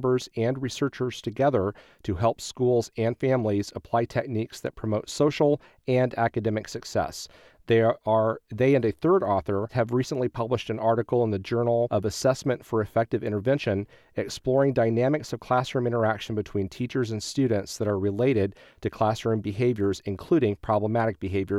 members and researchers together to help schools and families apply techniques that promote social and academic success. They are they and a third author have recently published an article in the Journal of Assessment for Effective Intervention exploring dynamics of classroom interaction between teachers and students that are related to classroom behaviors including problematic behaviors